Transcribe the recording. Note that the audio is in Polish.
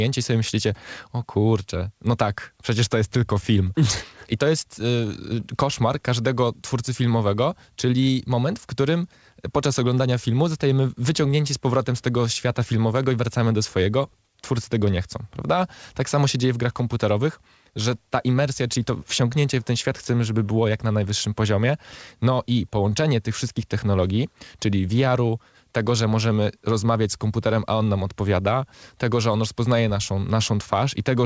ujęcie i sobie myślicie, o kurczę, no tak, przecież to jest tylko film. I to jest y, koszmar każdego twórcy filmowego, czyli moment, w którym podczas oglądania filmu zostajemy wyciągnięci z powrotem z tego świata filmowego i wracamy do swojego. Twórcy tego nie chcą, prawda? Tak samo się dzieje w grach komputerowych że ta imersja, czyli to wsiąknięcie w ten świat chcemy, żeby było jak na najwyższym poziomie. No i połączenie tych wszystkich technologii, czyli VR-u, tego, że możemy rozmawiać z komputerem, a on nam odpowiada, tego, że on rozpoznaje naszą, naszą twarz i tego,